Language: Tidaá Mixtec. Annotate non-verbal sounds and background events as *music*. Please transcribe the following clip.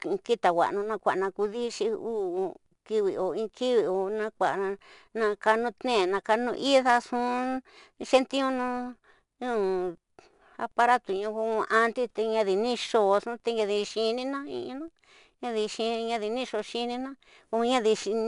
kikawaxani ña kua na kan dixin un kiwo, oini kini o ña kua na kani tine, ña kani ño nxu xetiunu un *hesitation* aparato, ant ñadi ni xoo nxu *hesitation* ñadi xiñina in ina ñadi ni xoo kini xo ndadi nxu